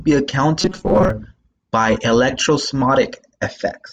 be accounted for by electroosmotic effects.